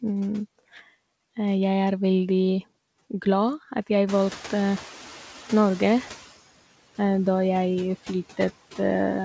Jeg er veldig glad at jeg valgte Norge da jeg flyttet